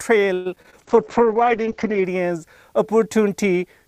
Trail, for providing Canadians opportunity